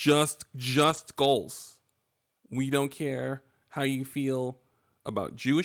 Just, just goals. We don't care how you feel about Jewish